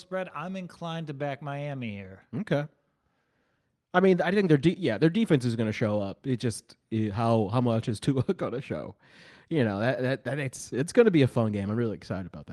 spread, I'm inclined to back Miami here. Okay. I mean, I think their de- yeah their defense is going to show up. It just it, how how much is Tua going to show? You know that that, that it's it's going to be a fun game. I'm really excited about